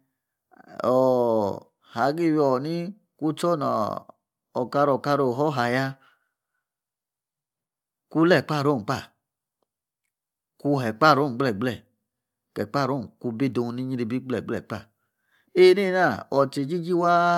ooh! agi iwior ni kontsor not okara. okara hor ha ya kun la Ekpaariowi kpaa kon ha Ekpaariown gble. gble ki Ekpaariown kon bi dune niyiri bi gble gble kpa Enina otsa egigi waa